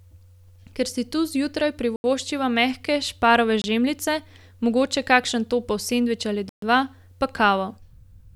Ker si tu zjutraj privoščiva mehke šparove žemljice, mogoče kakšen topel sendvič ali dva, pa kavo.